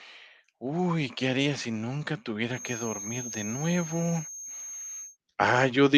Uy, ¿qué haría si nunca tuviera que dormir de nuevo? Ah, yo